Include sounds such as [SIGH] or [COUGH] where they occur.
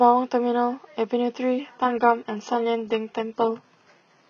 Sembawang Terminal Avenue three Thanggam and San Lian Deng Temple [NOISE]